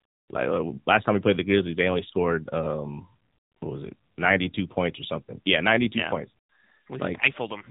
like uh, last time we played the Grizzlies, they only scored um what was it 92 points or something? Yeah, 92 yeah. points. We like, stifled them